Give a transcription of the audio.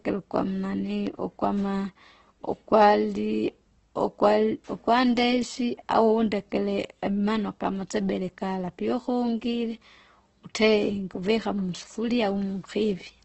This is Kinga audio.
ukwamunanii ukwama! ukwari, ukwari- ukwandesi au undekere imano akamasebele kala piukungile. Utenga uvika musufuria umukivi,